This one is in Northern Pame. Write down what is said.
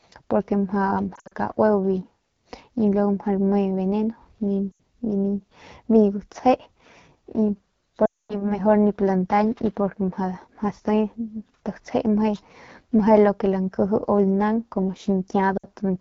njau kaueu biu y luego mjau lame veneno y ni biu gutsje y mejor nip lantañ y pus mjau siy ti gutsje mje lo que lankiji u lanau ru xiñkiudat